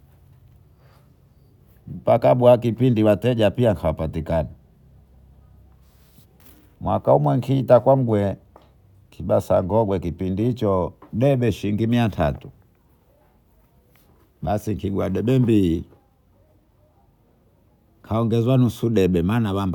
mbaka kwa kipindi wateja hawapatikani. Mwaka huo kinta ngogwe debe shilingi mia tatu basi kigwagedebi kaongezwa nusu debe maana